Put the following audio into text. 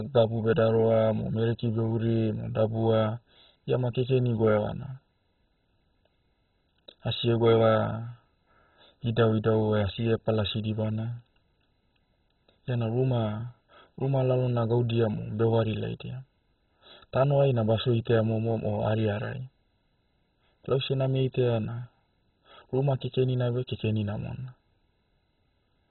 gabu bedaroam o mereki behurim o dabua, iama kekeni goevana. Asi hegoeva, idauidau oe asi hepalasi dibana. Iana ruma- ruma lalona gaudia mo bewari laidiam. Tanoai na basio itaia momom o ariarai. Lause name itaia na, ruma kekenina beh kekeni namona.